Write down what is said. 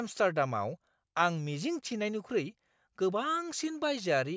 एम्स्टार्डामाव आं मिजिं थिनायनिख्रुइ गोबांसिन बायजोआरि